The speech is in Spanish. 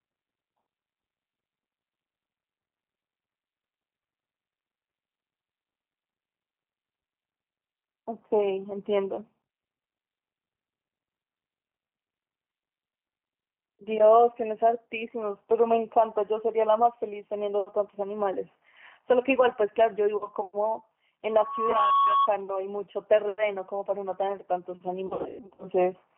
Ok, entiendo. Dios, tienes hartísimos, pero me encanta. Yo sería la más feliz teniendo tantos animales. Solo que igual, pues claro, yo vivo como en la ciudad y acá no hay mucho terreno como para uno tener tantos animales. Entonces,